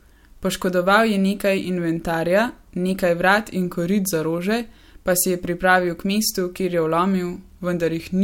Poškodoval je nekaj inventarja, nekaj vrat in korit za rože pa si je pripravil k mestu, kjer je vlomil, vendar jih